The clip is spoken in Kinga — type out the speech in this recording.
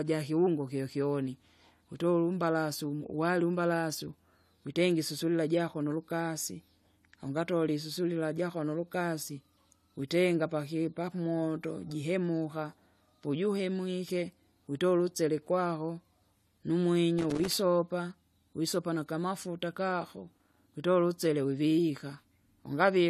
ikiungo kyokyoni, utole ulumbalasu umu uwari umbalasu, witenga isusulila jako nulukasi, ungatole isusulila jako nulukasi, witenga apaki pamoto jihemuka, pujuhemwike, witola ulutaele kwaho, numwinyo wisopa, wisopa nakamafuta kako, witora ulusele wivika, ungavika